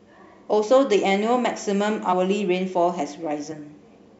also the annual maximum hourly rainfall has risen